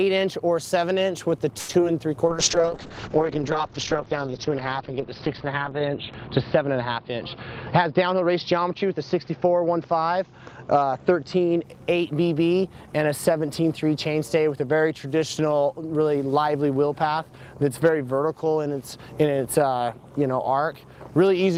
eight inch or seven inch with the two and three quarter stroke, or you can drop the stroke down to the two and a half and get the six and a half inch to seven and a half inch. It has downhill race geometry with a 64-1.5, 13-8 BB, and a 17.3 chainstay with a very traditional, really lively wheel path that's very vertical and it's, in its, uh, you you know, arc. Really easy